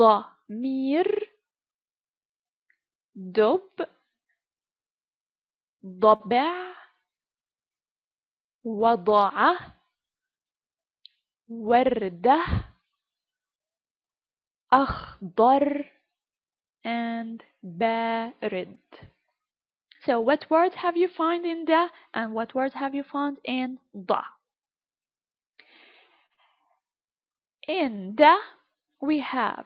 ضمير ضب ضبع وضع وردة أخضر and بارد so what words have you found in da and what words have you found in da? In da we have